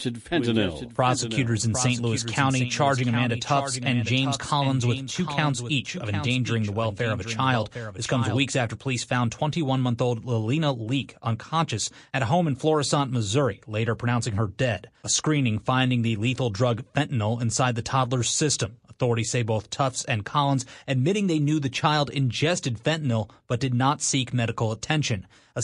who ingested fentanyl. Prosecutors in St. Louis County charging Amanda Tufts and James Collins with two counts each of endangering the welfare of a child. This comes weeks after police found 21 month old Lilina Leak unconscious at a home in Florissant, Missouri, later pronouncing her dead. A screening finding the lethal drug fentanyl inside the toddler's system. Authorities say both Tufts and Collins admitting they knew the child ingested fentanyl but did not seek medical attention. A